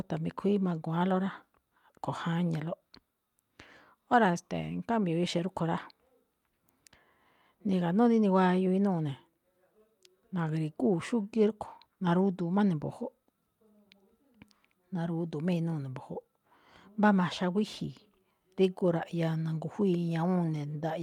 táta̱ mikhuíí magua̱ánꞌlóꞌ rá, kho̱ jáñalóꞌ. Óra̱, ste̱e̱, en camio exe̱ rúꞌkho̱ rá, ni̱ga̱nú dí niwayuu inúu ne̱, ma̱gri̱gúu xúgíí rúꞌkho̱, narudu̱u má ne̱ mbu̱júꞌ, narudu̱u má inúu ne̱ mbu̱júꞌ, mbá maxa wíji̱i̱, rígu raꞌya nangujwíi ñajwúun ne, ndaꞌya